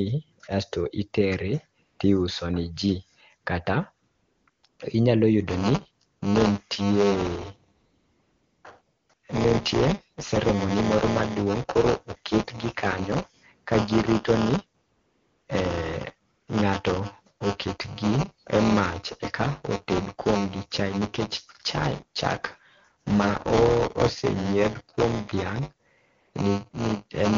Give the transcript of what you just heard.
asto itere tiuso ne jii. Kata inyalo yudo ni ne ntie ne ntie ceremony moro maduong koro oket gi kanyo ka girito ni e ng'ato oket gi e mach eka oted kodgi chai nikech chai chak ma osenyiedh kuom dhiang' ni ni en